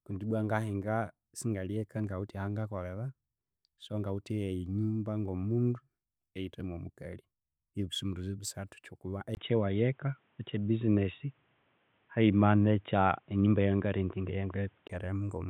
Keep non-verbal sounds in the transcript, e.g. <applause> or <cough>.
kundi ibwa ngahinga sikalhe eka ngawithe aha ngakolhera so ngawithe eyaghe nyumba ngo mundu eyithemu omukalhi byebisumuruzyo bisathu ekyoku <hesitation> ebyawaghe eka, ekye business haghima kye enyumba eyanga rentinga eyangikeremu ngo